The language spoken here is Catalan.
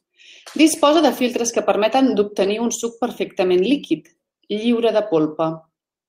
Disposa de filtres que permeten d'obtenir un suc perfectament líquid, lliure de polpa.